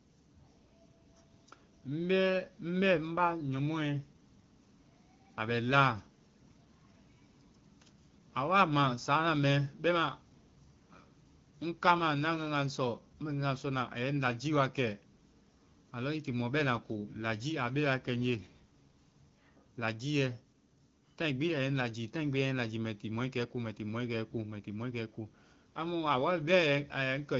Ŋ bɛɛ-ŋ bɛɛ, ŋ ba nyɔnmɔɛ, a bɛ la. A waa ma sáana mɛ, bɛma ŋ kaama na ŋ nganga sɔ, ŋ bɛ ŋ nganga sɔ na. A yɛ ŋ lajii wa kɛ. A lɔ, i ti mɔ bɛna ko. Lajii, a be wa kɛ ŋje. Lajiiɛ, taai a yɛ ŋ láajii, taai a yɛ ŋ láajii mɛ ti mɔɛ kɛ ko. mɛ ti mɔɛ kɛ ko, mɛ ti mɔɛ kɛ ko. A mu a woa bɛ a-a yɛ ŋ kɛ